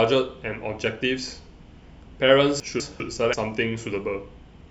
budget and objectives parents should select something suitable